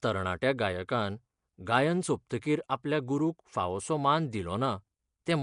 तरणाट्या गायकान गायन सोंपतकीर आपल्या गुरूक फावोसो मान दिलोना, तें